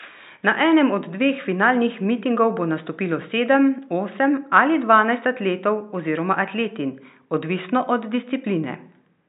Na enem od dveh finalnih mitingov bo nastopilo sedem, osem ali dvanajst atletov oziroma atletinj, odvisno od discipline.